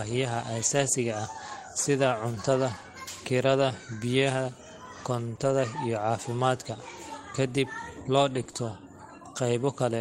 baahiyaha aasaasiga ah sida cuntada, kirada, biyaha, korontada iyo caafimaadka, kadibna la dhigto qaybo kale